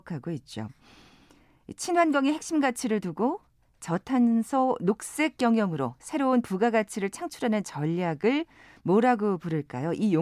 주목하고 있죠. 친환경의 핵심 가치를 두고 저탄소 녹색 경영으로 새로운 부가가치를 창출하는 전략을 뭐라고 부를까요? 이